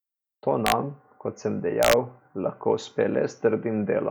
To nam, kot sem dejal, lahko uspe le s trdim delom.